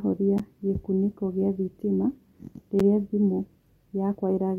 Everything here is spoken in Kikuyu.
horĩa gikuniko gia thitima rĩrĩa thimu yakwaĩragĩa